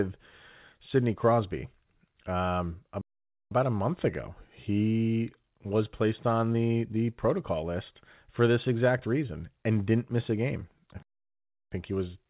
with Sidney Crosby um, about a month ago. He was placed on the the protocol list for this exact reason and didn't miss a game. I think he was